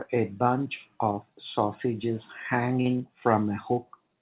a bunch of sausages hanging from a hook